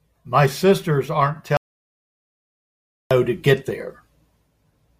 My sisters aren’t telling know to get there.